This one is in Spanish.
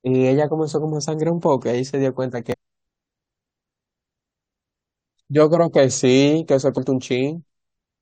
Y ella comenzó como a sangrar un poco, y ahí se dio cuenta que Yo creo que sí, que se corta un chin.